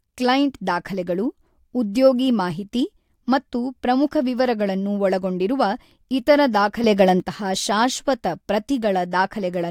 client ದಾಖಲೆಗಳು, ಉದ್ಯೋಗಿ ಮಾಹಿತಿ ಮತ್ತು ಪ್ರಮುಖ ವಿವರಗಳನ್ನು ಒಳಗೊಂಡಿರುವ ಇತರ ದಾಖಲೆಗಳಂತಹ ಶಾಶ್ವತ ಪ್ರತಿಗಳ ದಾಖಲೆಗಳನ್ನು